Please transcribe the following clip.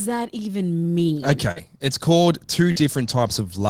that even mean? Okay, it's called two different types of love.